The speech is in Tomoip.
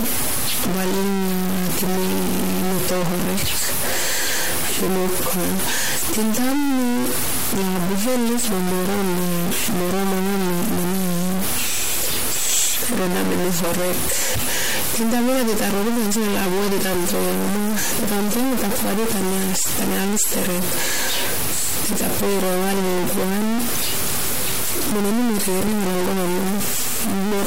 bale nga time horek timo pka tintame labuhe lekma mo ro manga me nae e rona mene horek. Tintame na tita rokuk tansi lo labuhe titantoya ma. Titantoya na tita pai va di tanya ste tanyali steret. Tita poi e ronga lalguan. Mene ni me ririe va lalguan anama. Me